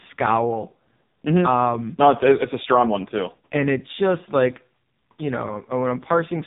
scowl. Mm-hmm. Um, no, it's it's a strong one too. And it just like, you know, when I'm parsing